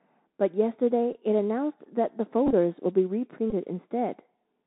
but yesterday it announced that the folders will be reprinted instead